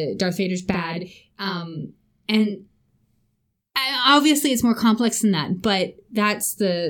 Darth Vader's bad, um, and obviously it's more complex than that. But that's the